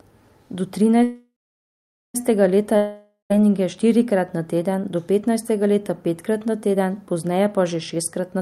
Do trinajstega leta treninge štirikrat na teden, do petnajstega leta petkrat na teden, pozneje pa že šestkrat